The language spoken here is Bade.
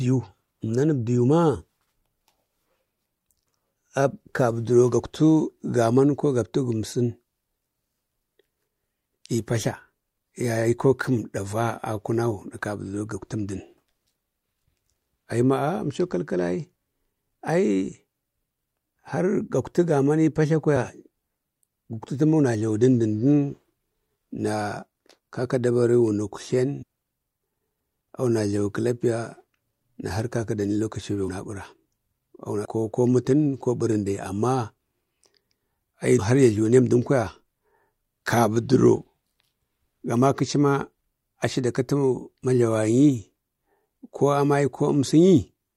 əbdiyu ma ap kabəro gaktu gaman ko gaktu gəmsən i patla yai ko kəm ɗava kabuɗəro gaktum əmdən? əmcho kalkala ai, ai har gaktu gaman i patla kwaya guktu tu ma awun na jlawi i dəndəndən. Na kaka da bariwun uktlen, awun na jlawi kəlapiya na har kaka dam lokachi, nbe awun na ɓara. Awun na ɓara, ko mətən ko bəran, amma dai agi har na jluwu nen əmdən kwaya kabuduro ga makəchi ma achi da kati ma jlawarji, ko amai ko əmsəni,